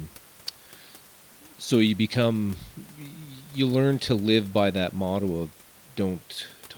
so you become you learn to live by that motto of don't